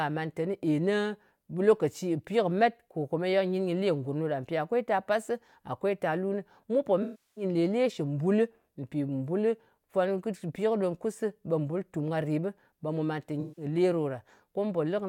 gha man teni, ey nɨ lokaci, pi kɨ met, kò kome nyin nyɨ le ngurm ɗo ɗa. Mpì akwei ta pasɨ, akwei ta lunɨ. Mu po nyin lē-le shɨ bulɨ. Mpì ɓuli fwan, pi kɨ ɗom kusi ɓe bul tùm ka rìp, ɓe mù màn tē nyi le ɗo ɗa. Kum pò lɨ kɨnɨ